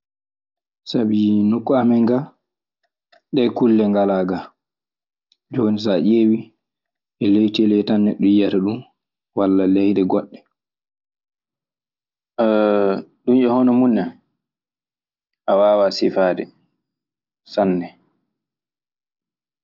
Sabi nokku amen gaa, ɗee kulle ngalaa gaa. Jooni so ƴeewii, e ley telee tan neɗɗo yiyata ɗun walla leyɗe goɗɗe. ɗin e hono mun en, a waawaa sifaade sanne